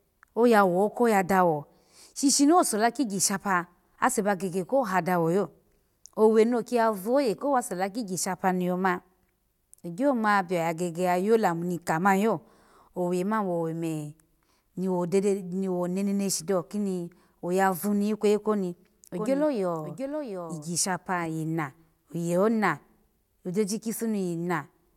aya yoko ya dawo shini osola gishapa ase ba geye ko ha dawo yo owe ni oki ya vooye ko ki wa sola ki gishapa niyoma ogyo ma biyo ya gege ya yo lamu ni ka maniyo owe mani wodede ni ka maniyo owe mani wodede ni wo neneshi dawo kini ogye lo yo gishape yina ojiji kipu yina